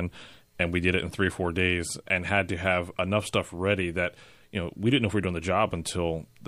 and we did it in three or four days, and had to have enough stuff ready that you know we didn't know if we were doing the job until